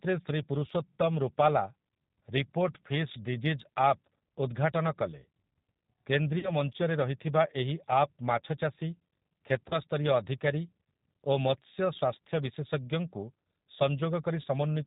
Shri Purushottam Rupala 'report fish disease app' ଉଦ୍ଘାଟନ କଲେ । କେନ୍ଦ୍ରୀୟ ମଞ୍ଚରେ ରହିଥିବା ଏହି ଆପ୍ ମାଛଚାଷୀ, କ୍ଷେତ୍ରସ୍ତରୀୟ ଅଧିକାରୀ ଓ ମତ୍ସ୍ୟ ସ୍ୱାସ୍ଥ୍ୟ ବିଶେଷଜ୍ଞଙ୍କୁ ସଂଯୋଗ କରି ସମନ୍ୱିତ